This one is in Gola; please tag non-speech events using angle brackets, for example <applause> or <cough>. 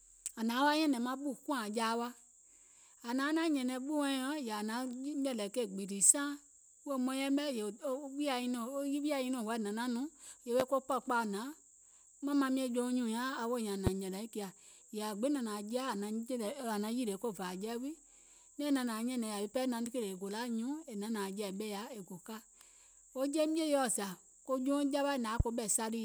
aŋ naaŋ wa nyɛ̀nɛ̀ŋ maŋ ɓù kuŋ ȧŋ jaa wa, ȧŋ naŋ naȧŋ nyɛ̀nɛŋ ɓù wɛɛ̀ nyɔŋ yèè aŋ naŋ nyɛ̀lɛ̀ ke gbììlì saaŋ, <unintelligible> nɛ̀ɛŋ naŋ nȧaŋ nyɛ̀nɛ̀ŋ è naŋ nȧaŋ jɛ̀ì ɓɛ̀ yaȧ è naŋ kìlè golȧ nyuuŋ e gò ka, wo jeim yèyeɔ̀ zȧ ko jouŋ jawaì nȧŋ yaȧ koɓè salì